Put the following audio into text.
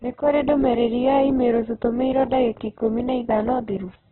Nĩ kũrĩ ndũmĩrĩri ya i-mīrū tũtũmĩirũo ndagĩka ikũmi na ithano thirũ